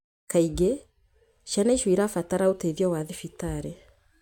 Kaingĩ, ciana icio nĩ irabatara ũteithio wa thibitarĩ